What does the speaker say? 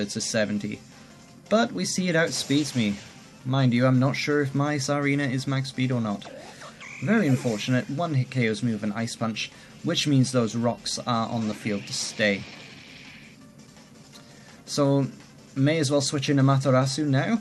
a 70. But we see it outspeeds me. Mind you, I'm not sure if my Sarina is max speed or not. Very unfortunate, one hit KO's me with an Ice Punch, which means those rocks are on the field to stay. So, may as well switch into Matarasu now,